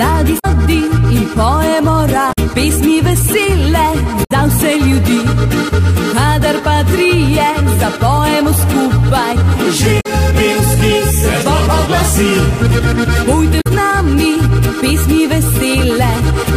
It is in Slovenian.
Mladi mladi in pojemo radi, pesmi vesele za vse ljudi. Kadar pa trije, zapojemo skupaj. Že pesmi se bo oglasil. Pojte nami, pesmi vesele,